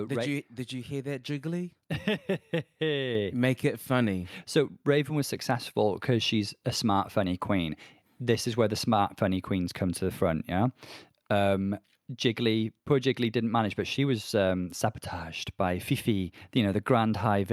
did Ra- you did you hear that jiggly? Make it funny. So Raven was successful because she's a smart, funny queen. This is where the smart, funny queens come to the front. Yeah. Um, Jiggly, poor Jiggly didn't manage, but she was um, sabotaged by Phi Phi, you know, the grand high